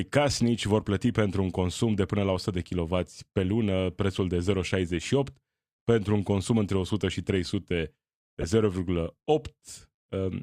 casnici vor plăti pentru un consum de până la 100 de kW pe lună prețul de 0,68, pentru un consum între 100 și 300 0,8. Ehm,